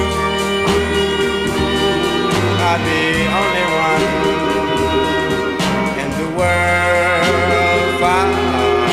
are the only one